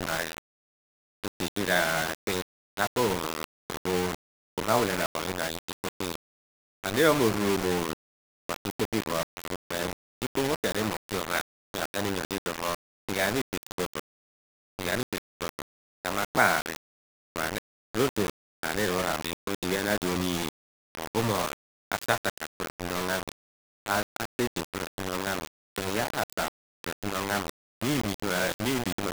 mi a ghun ghaabo ikpoki pho ami ku a niir pho roomoon kuaru ukpe i mi opol ikpoki, ku mi a wileenaan i pho ri pho. Nyiidipho, a niir pho ra mi mo dighi oniin roony a'sa ataka po ratuni ongo ami a'sa edien po ratuni ongo ami, torobo iyaar lo a'sa po ratuni ongoami loor esi di mo libi di mi